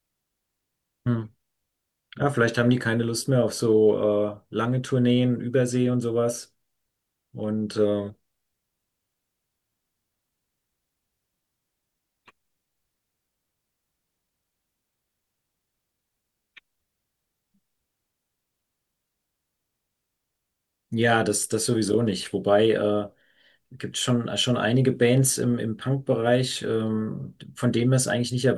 Hm. Ja, vielleicht haben die keine Lust mehr auf so äh, lange Tourneen, Übersee und sowas. Und äh, ja, das, das sowieso nicht. Wobei äh, gibt schon, schon einige Bands im, im Punk-Bereich, ähm, von denen man es eigentlich nicht